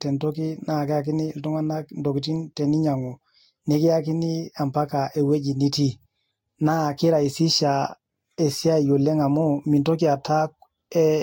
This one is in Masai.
tentoki naa keakini iltung'anak intokiting teninyang'u, nekiakini ampaka ewueji nitii. Naa kiraisisha esiai oleng amu mintoki aata